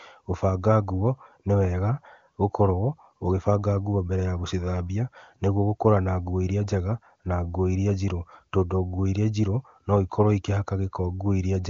Kubanga nguo nĩ wega gũkorwo ũgĩbanga nguo mbere ya gũcithambia nĩguo gũkũrana nguo iria njega na nguo iria njirũ tondũ nguo iria njirũ no ikorwo ikĩhaka gĩko nguo iria